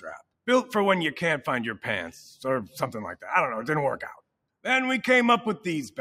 built for when you can't find your pants, or something like that. I don't know, it didn't work out. Then we came up with these